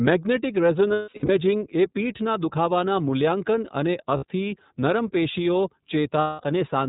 magnetic resonance imaging એ પીઠનાં દુખાવાનાં મૂલ્યાંકન અને અસ્થિ, નરમ પેશીઓ, ચેતા અને